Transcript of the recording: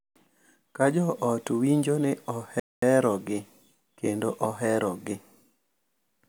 Ka jo ot winjo ni oherogi kendo oherogi,